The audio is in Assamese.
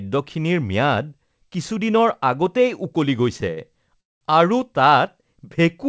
খাদ্যখিনিৰ ম্যাদ কিছুদিনৰ আগতেই উকলি গৈছে আৰু তাত ভেঁকুৰ